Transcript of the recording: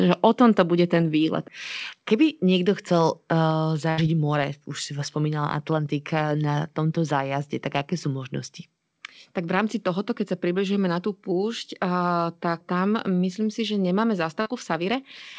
že o tomto bude ten výlet. Keby niekto chcel uh, zažiť more, už si vás spomínala Atlantika eh, na tomto zájazde, tak aké sú možnosti? tak v rámci tohoto, keď sa približujeme na tú púšť, tak tam myslím si, že nemáme zástavku v Savire,